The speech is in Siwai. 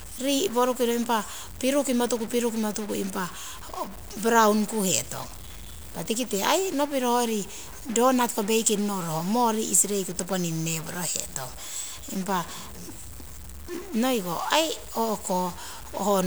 rii' porukiro impa pirukimotuku pirukimotuku impa brown kuhetong. Impa tikite nopiro aii hoyori donut ko baking noro ho moo rii' sireiku toponing neworohetong. Impa noi ko aii o'ko